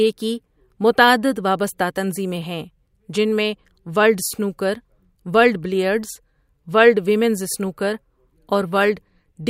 اے کی متعدد وابستہ تنظیمیں ہیں، جن میں world snooker, world billiards, world women's snooker, اور ورلڈ